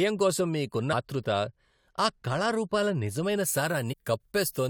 కోసం మీకున్న ఆత్రుత ఆ కళారూపాల నిజమైన సారాన్ని కప్పేస్తోంది.